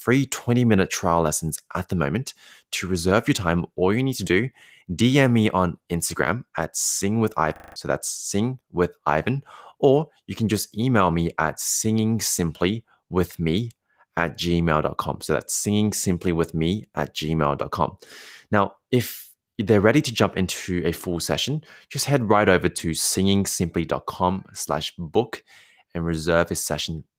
free 20 minute trial lessons at the moment. To reserve your time, all you need to do, DM me on Instagram at Sing with Ivan. So that's Sing with Ivan. Or you can just email me at singing simply with me at gmail.com. So that's singing simply with me at gmail.com. Now, if they're ready to jump into a full session, just head right over to singingsimply.com slash book and reserve a session